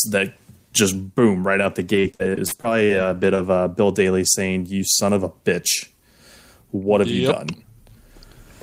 that just boom right out the gate. That is probably a bit of a Bill Daly saying, "You son of a bitch, what have yep. you done?"